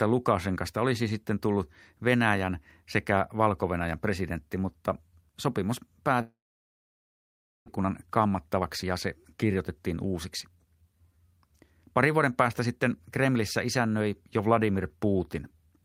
Lukashenkasta olisi sitten tullut Venäjän sekä valko presidentti, mutta sopimus päätyi esikunnan kammattavaksi ja se kirjoitettiin uusiksi. Pari vuoden päästä sitten Kremlissä isännöi jo Vladimir Putin –